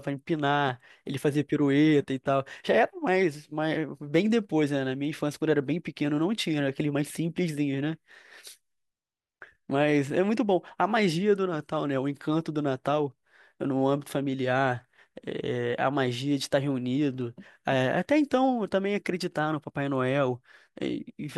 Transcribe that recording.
pra empinar, ele fazia pirueta e tal. Já era mais, mais bem depois, né? Na minha infância, quando eu era bem pequeno, não tinha, era aquele mais simplesinho, né? Mas é muito bom. A magia do Natal, né? O encanto do Natal no âmbito familiar, é, a magia de estar reunido. É, até então, eu também acreditar no Papai Noel e, e